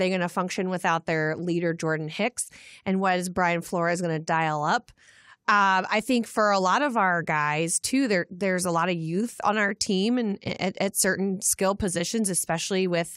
they going to function without their leader Jordan Hicks and what is Brian Flores going to dial up. Uh, I think for a lot of our guys too, there there's a lot of youth on our team and at, at, certain skill positions, especially with